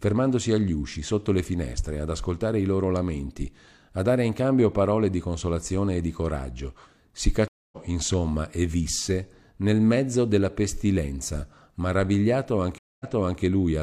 fermandosi agli usci, sotto le finestre, ad ascoltare i loro lamenti, a dare in cambio parole di consolazione e di coraggio. Si cacciò, insomma, e visse nel mezzo della pestilenza, maravigliato anche lui